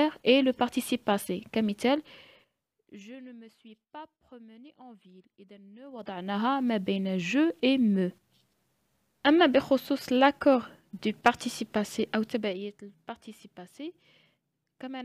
et le participe passé. كمثال Je ne me suis pas promené en ville. إذا النœud وضعناها ما بين je et me. أما بخصوص l'accord du participe passé أو تبعية participe passé comme un